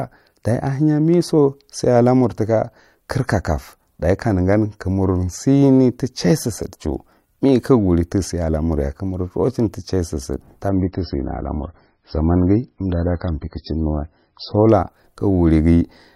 dachi acheya meso si alamur tika kirkakaf dachi kanegan kammur sine tiehususuda tabi tih sina lamur zamaneghi umdko da kam pekuehinewa, sola kaghe wurighi